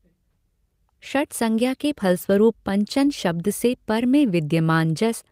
षट्संज्ञा के फलस्वरूप पञ्चन् शब्द से पर में विद्यमान जस्